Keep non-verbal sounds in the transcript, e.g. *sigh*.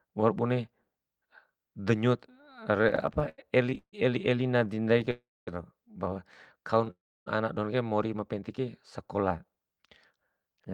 waur bune denyut eli- eli- eli nadi ndae kero, *unintelligible* kaun ana dohonke mori ma pentike sakola.